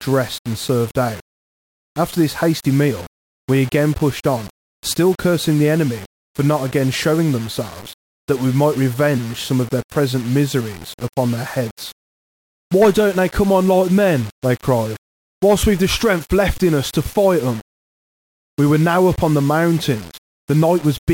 dressed and served out. After this hasty meal, we again pushed on, still cursing the enemy for not again showing themselves, that we might revenge some of their present miseries upon their heads. Why don't they come on like men? they cried, whilst we've the strength left in us to fight 'em? We were now up on the mountains. The night was